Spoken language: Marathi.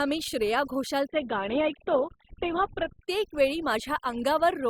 मी श्रेया घोषालचे गाणे ऐकतो, तेव्हा प्रत्येक वेळी माझ्या अंगावर